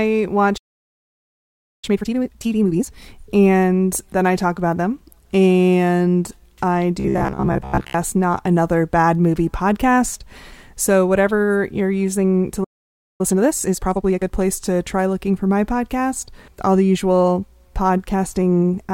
I watch made for TV TV movies and then I talk about them. And I do that on my podcast, Not Another Bad Movie Podcast. So, whatever you're using to listen to this is probably a good place to try looking for my podcast. All the usual podcasting